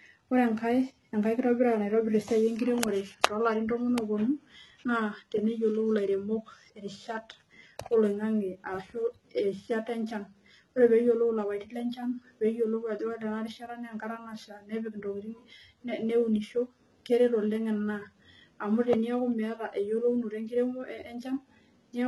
ore enkae kirobirata naitobir esiai ekiremore too larin tomon ooponu naa teneyiolou ilairemok irishat oloingange arashu erishita enchan ore pee eyiolou lapaitin lenchan pee eyiolou ajo ore ena rishata na Kesha nepik intokitin neunisho keret oleng ina amu ore tiniaku iyata eyiolounoto ekiremore enchan neaku